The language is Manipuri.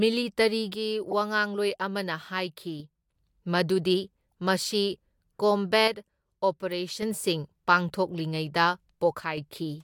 ꯃꯤꯂꯤꯇꯔꯤꯒꯤ ꯋꯥꯉꯥꯡꯂꯣꯏ ꯑꯃꯅ ꯍꯥꯢꯈꯤ ꯃꯗꯨꯗꯤ ꯃꯁꯤ ꯀꯣꯝꯕꯦꯠ ꯑꯣꯄꯔꯦꯁꯟꯁꯤꯡ ꯄꯥꯡꯊꯣꯛꯂꯤꯉꯩꯗ ꯄꯣꯈꯥꯢꯈꯤ꯫